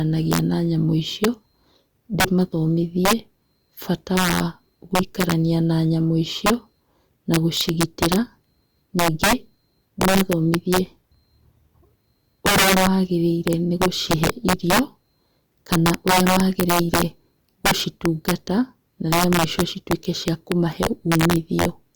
maikaranagia na nyamũ icio ndĩmathomithie bata wagũikarania na nyamũ icio na gũcigitĩra. Nyingĩ ndĩmathomithie ũrĩa mabataire gũcihe irio kana ũrĩa magĩrĩire gũcitungata na rĩa mũico cituĩke cia kũmahe umithio.